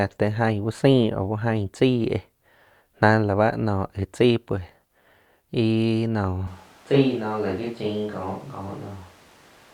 ti ain úh sain au aing chaig éh náh la bá naum aig chai pue íh naum chaig noh laig chiin kóh-kóh